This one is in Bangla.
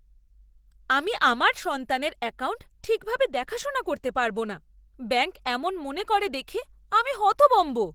আমি আমার সন্তানের অ্যাকাউন্ট ঠিকভাবে দেখাশোনা করতে পারবো না ব্যাঙ্ক এমন মনে করে দেখে আমি হতভম্ব।